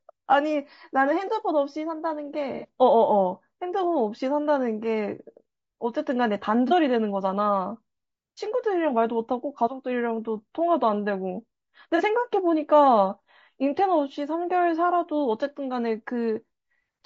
아니, 나는 핸드폰 없이 산다는 게, 어어어, 핸드폰 없이 산다는 게, 어쨌든 간에 단절이 되는 거잖아. 친구들이랑 말도 못하고, 가족들이랑도 통화도 안 되고. 근데 생각해보니까, 인터넷 없이 3개월 살아도, 어쨌든 간에 그,